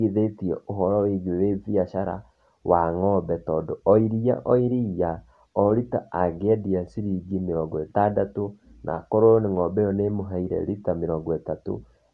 aigithĩtie ũhoro wĩgiĩ biacara ĩgiĩ ng'ombe tondũ iria o iria, o-rita angĩendia ciringi mĩrongo ĩtandatũ na akorwo ng'ombe ĩyo nĩ ĩmũheire rita mĩrongo ĩtatũ,